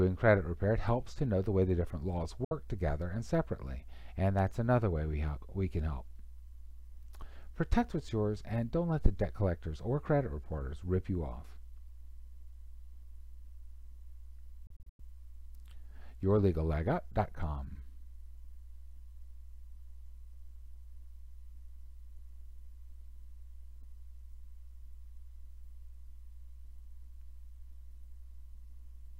doing credit repair, it helps to know the way the different laws work together and separately, and that's another way we, help, we can help. Protect what's yours and don't let the debt collectors or credit reporters rip you off. yourlegallag.com.